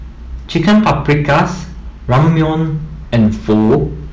Chicken Paprikas Ramyeon and Pho